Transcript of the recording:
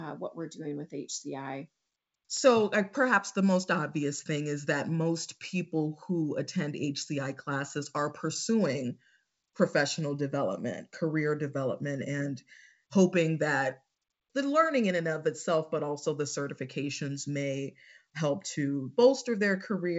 uh, what we're doing with HCI. So, like, uh, perhaps the most obvious thing is that most people who attend HCI classes are pursuing professional development, career development, and hoping that the learning in and of itself, but also the certifications may help to bolster their career